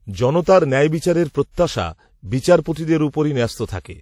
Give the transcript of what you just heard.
জনতার ন্যায়বিচারের প্রত্যাশা, বিচারপতিদের ওপরই, ন্যস্ত থাকে